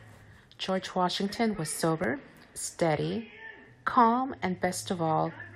George Washington was sober, steady, calm, and best of all,